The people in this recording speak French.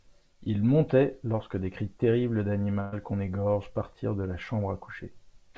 Il montait, lorsque des cris terribles d'animal qu'on égorge partirent de la chambre à coucher.